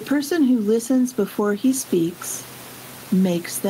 person who listens before he speaks, makes